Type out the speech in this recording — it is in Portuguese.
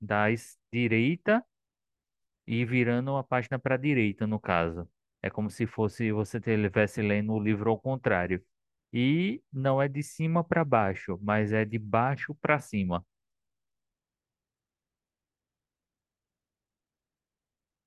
da es- direita e virando uma página para a direita, no caso. É como se fosse você estivesse lendo o livro ao contrário. E não é de cima para baixo, mas é de baixo para cima.